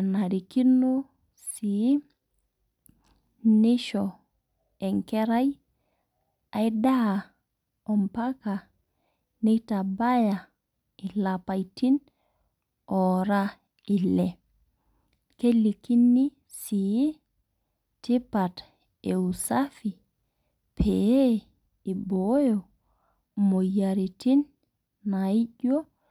Menarikino sii neisho enkerai aii daa ompaka nitabaya ilapaitin ora ile. Kelikini sii tipat ee usafi pee iboyoo imoyiaritin naijo